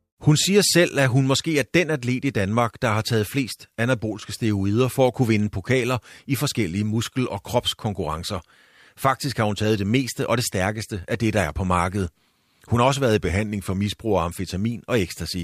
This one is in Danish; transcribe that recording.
Hun siger selv, at hun måske er den atlet i Danmark, der har taget flest anabolske steroider for at kunne vinde pokaler i forskellige muskel- og kropskonkurrencer. Faktisk har hun taget det meste og det stærkeste af det, der er på markedet. Hun har også været i behandling for misbrug af amfetamin og ecstasy.